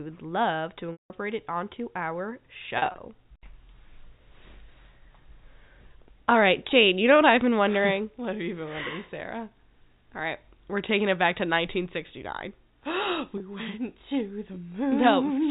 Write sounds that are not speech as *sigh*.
would love to incorporate it onto our show. All right, Jane, you know what I've been wondering? *laughs* what have you been wondering, Sarah? All right, we're taking it back to 1969. *gasps* we went to the moon. No,